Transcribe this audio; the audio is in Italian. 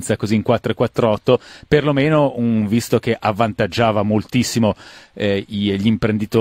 così in 448, perlomeno un visto che avvantaggiava moltissimo eh, gli imprenditori